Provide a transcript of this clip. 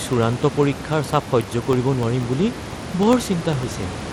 চূড়ান্ত পৰীক্ষাৰ চাপ সহ্য কৰিব নোৱাৰিম বুলি বৰ চিন্তা হৈছে।